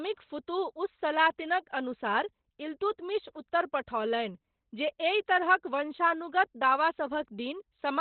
फुतुह उस सलातिनक अनुसार, इल्तुतमिश उत्तर पठओलनि, जे एहि तरहक वंशानुगत दावासभक दिन,